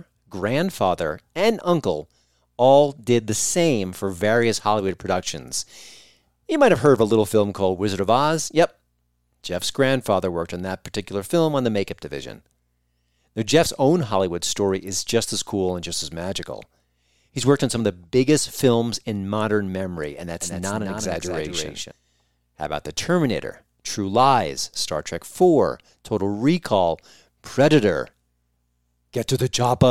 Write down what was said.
grandfather, and uncle all did the same for various Hollywood productions. You might have heard of a little film called Wizard of Oz. Yep, Jeff's grandfather worked on that particular film on the makeup division. Now, Jeff's own Hollywood story is just as cool and just as magical. He's worked on some of the biggest films in modern memory, and that's not an exaggeration. How about The Terminator, True Lies, Star Trek IV, Total Recall, Predator, Get to the Joppa.